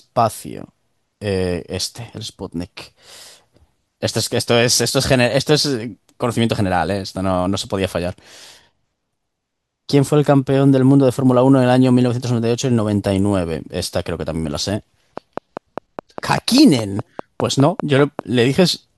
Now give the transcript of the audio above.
espacio? Eh, este, el Sputnik. Esto es, esto es, esto es, gene- esto es eh, conocimiento general, ¿eh? Esto no, no se podía fallar. ¿Quién fue el campeón del mundo de Fórmula Uno en el año 1998 y 99? Esta creo que también me la sé. ¡Hakkinen! Pues no, yo le, le dije,